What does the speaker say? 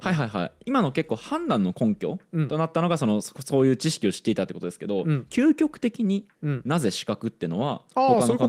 ね、はいはいはい今の結構判断の根拠となったのがその、うそういう知識を知っていたってことですけど、うん、究極的になぜ資格っていうのは他の感